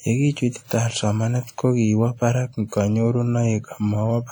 Ye kichutchi TaRL somanet ko kiwo parak kanyorunoik amawo